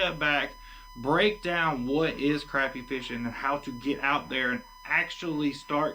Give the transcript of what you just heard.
step back, break down what is crappie fishing and how to get out there and actually start